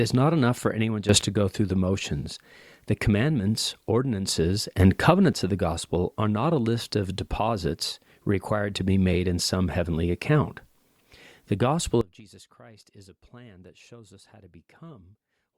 is not enough for anyone just to go through the motions. The commandments, ordinances, and covenants of the gospel are not a list of deposits required to be made in some heavenly account. The gospel of Jesus Christ is a plan that shows us how to become